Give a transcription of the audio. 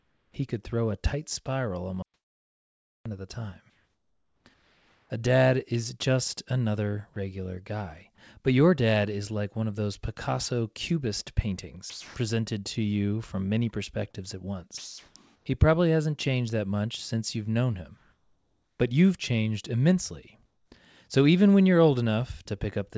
he could throw a tight spiral almost of the time. A dad is just another regular guy. But your dad is like one of those Picasso Cubist paintings, presented to you from many perspectives at once. He probably hasn't changed that much since you've known him. But you've changed immensely so even when you're old enough to pick up the